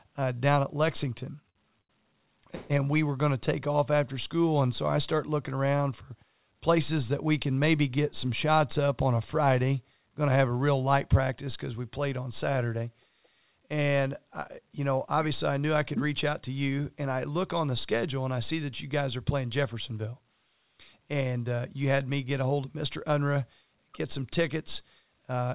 uh, down at Lexington. And we were going to take off after school. And so I start looking around for places that we can maybe get some shots up on a Friday. Going to have a real light practice because we played on Saturday. And, I, you know, obviously I knew I could reach out to you. And I look on the schedule and I see that you guys are playing Jeffersonville. And uh, you had me get a hold of Mr. Unruh, get some tickets. Uh,